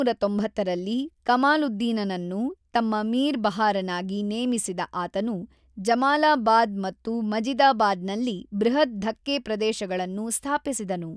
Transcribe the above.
೧೭೯೦ರಲ್ಲಿ ಕಮಾಲುದ್ದೀನನನ್ನು ತಮ್ಮ ಮೀರ್ ಬಹಾರನಾಗಿ ನೇಮಿಸಿದ ಆತನು ಜಮಾಲಾಬಾದ್ ಮತ್ತು ಮಜಿದಾಬಾದಿನಲ್ಲಿ ಬೃಹತ್ ಧಕ್ಕೆ ಪ್ರದೇಶಗಳನ್ನು ಸ್ಥಾಪಿಸಿದನು.